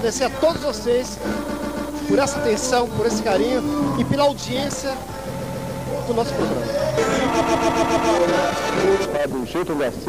agradecer a todos vocês por essa atenção, por esse carinho e pela audiência do nosso programa do Gilton Garcia,